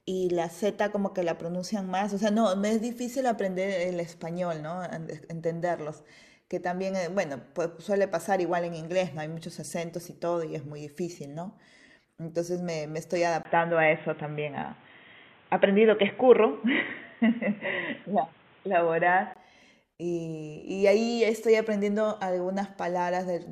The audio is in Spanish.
y la Z como que la pronuncian más. O sea, no, me es difícil aprender el español, ¿no? An- Entenderlos. Que también, eh, bueno, pues suele pasar igual en inglés, ¿no? Hay muchos acentos y todo y es muy difícil, ¿no? Entonces me, me estoy adaptando a eso también. A, aprendí lo que es curro, la- laborar, y, y ahí estoy aprendiendo algunas palabras de, de